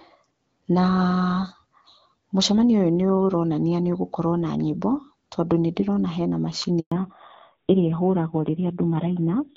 Na mũcemanio ũyũ nĩ ũronania nĩ ũgũkorwo na nyĩmbo, tondũ nĩndĩrona hena macini ya, ĩrĩa ehũragwo rĩrĩa andũ maraina,